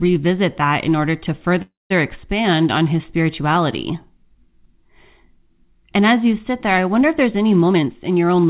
revisit that in order to further expand on his spirituality. And as you sit there, I wonder if there's any moments in your own